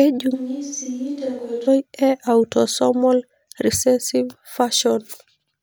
Kejungii sii tenkoitoi e autosomal recessive fashion.